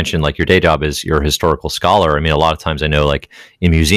mentioned like your day job is you're a historical scholar. I mean, a lot of times I know like in museums,